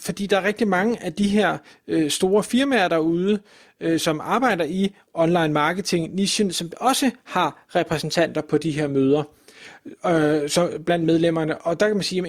fordi der er rigtig mange af de her øh, store firmaer derude, øh, som arbejder i online marketing nichen, som også har repræsentanter på de her møder øh, så blandt medlemmerne. Og der kan man sige, at